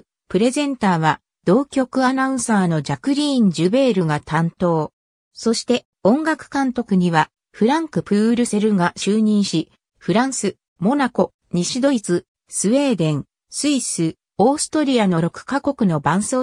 プレゼンターは同局アナウンサーのジャクリーン・ジュベールが担当。そして音楽監督にはフランク・プールセルが就任し、フランス、モナコ、西ドイツ、スウェーデン、スイス、オーストリアの6カ国の伴奏